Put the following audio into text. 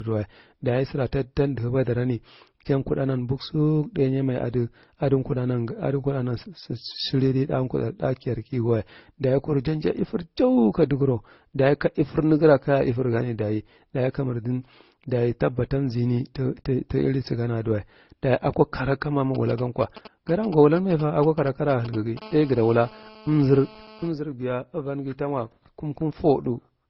madawa, dayi sara ta ndah abadar, jan kuɗanan, buksuu ɗainame ada kuɗanan, ada kuɗanan sad, sad sariri ɗakuɗur su kiyar kigawa. Dayi kuru jan ja ifar, ja ifar jau kaduguro. Dayi ka shifaruni gara kaya shifargan dayi ta mardan dayi dabba tamzini ta, ta irisagan aduwa dayi akwa karakanma magwala sankwa, gada ngwalanmefa, akwa karakara haikasi ɗai gada wula amzar, amzar, biya avanga tamuwa kum kum foɗu,